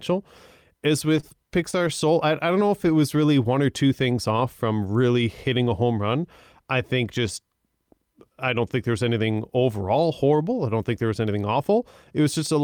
is with pixar soul I, I don't know if it was really one or two things off from really hitting a home run i think just I don't think there was anything overall horrible. I don't think there was anything awful. It was just a